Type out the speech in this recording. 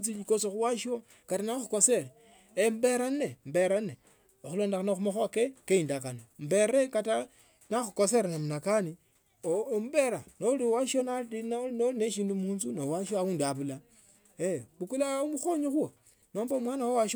likoro khu ansio kata noomukasale emberane mberane khulondo khane nende mukhuwa ke enda kane mberee kata nebakhukosele namna gani ebera nooli wasio nooli ne shindu munzu na wasio aundi abula